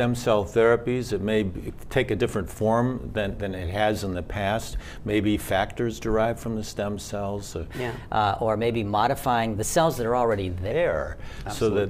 cell therapies. It may take a different form than, than it has in the past. Maybe factors derived from the stem cells, uh, yeah. uh, or maybe modifying the cells that are already there Absolutely. so that